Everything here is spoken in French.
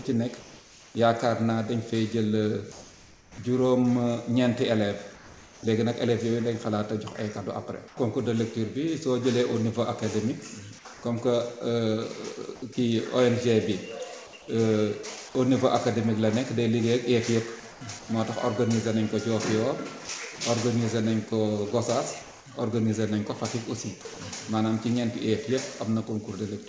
ci nekk. yaakaar naa dañ fay jël euh, juróom euh, ñeenti élèves léegi nag élèves yooyu dañ xalaat a jox ay cadeau après concours de lecture bi soo jëlee au niveau académique comme que euh, kii ONG bi au niveau académique la nekk day liggéey ak yëpp moo tax organiser nañ ko Diofior organiser nañ ko Gossas organiser nañ aussi Madame ci et e Fie, yépp un concours de lecture.